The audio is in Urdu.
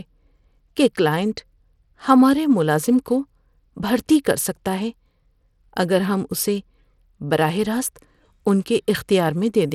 کہ کلائنٹ ہمارے ملازم کو بھرتی کر سکتا ہے اگر ہم اسے براہ راست ان کے اختیار میں دے